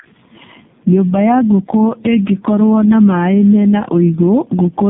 Nyũmba ya Ngũkũ ingĩkorwo na mai mena ũigũ ngũkũ